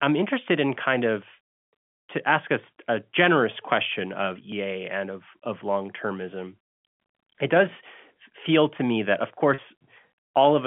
I'm interested in kind of to ask us a generous question of EA and of of long termism, it does feel to me that, of course, all of